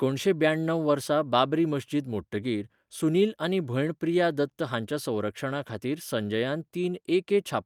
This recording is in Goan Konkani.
एकुणशें ब्याण्णव वर्सा बाबरी मस्जिद मोडटकीर, सुनील आनी भयण प्रिया दत्त हांच्या संरक्षणा खातीर संजयान तीन ए के